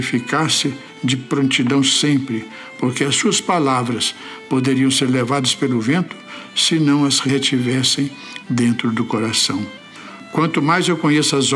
ficasse de prontidão sempre, porque as suas palavras poderiam ser levadas pelo vento se não as retivessem dentro do coração. Quanto mais eu conheço as